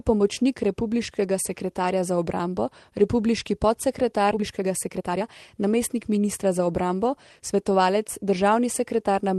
pomočnik republiškega sekretarja za obrambo, republiški podsekretar, republiškega sekretarja, namestnik ministra za obrambo, svetovalec , državni sekretar na